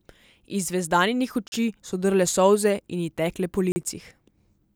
Iz Zvezdaninih oči so drle solze in ji tekle po licih.